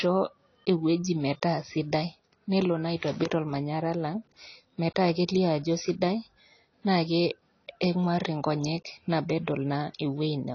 entoki metaa sidai, anaa naa elo aitobir olmanyara lang' metaa kelio ajo sidai metaa keng'war inkonyek, nabo naa edol ewueji